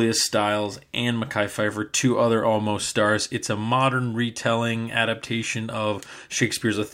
Stiles and Mekhi Phifer, two other almost stars. It's a modern retelling adaptation of Shakespeare's